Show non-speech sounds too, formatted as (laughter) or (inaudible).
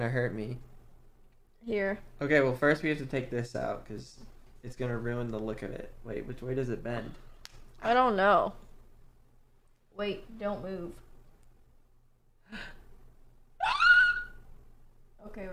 hurt me. Here. Okay, well first we have to take this out because it's gonna ruin the look of it. Wait, which way does it bend? I don't know. Wait, don't move. (gasps) okay,